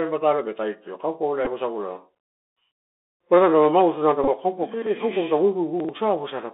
kain pataloai pe taito. Kaukau ela uasagula, paparataim